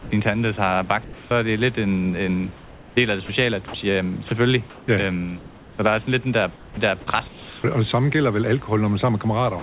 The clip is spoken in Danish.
din tante har bagt. Så er det lidt en, en del af det sociale, at du siger, øhm, selvfølgelig. Ja. Øhm, så der er sådan lidt den der, det der pres. Og, og det samme gælder vel alkohol, når man er sammen med kammerater?